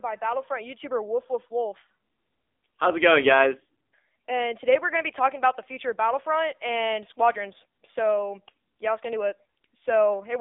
by Battlefront YouTuber WoofWoofWolffe. How's it going, guys? And today we're going to be talking about the future of Battlefront and Squadrons. So, yeah, let's get into it. So, hey,